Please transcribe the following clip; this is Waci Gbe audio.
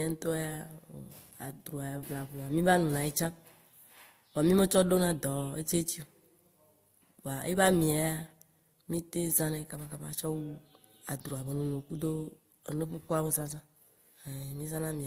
ŋtɔ ya, adroa vlavoa mì va nona ye tsã voa mì me tsɔ ɖona dɔ edziedzi o. Vɔa, ye be amia ya mì tem zã nɛ kaba kaba tsɔ wu adroa be nono kudo ene ƒuƒua be zazã, ein mì zãna amia